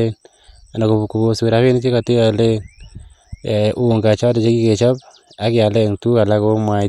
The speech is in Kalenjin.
koposun rapinik che kate alen unga chotok che kikechop ak iale tuguk alak cheu mwaita.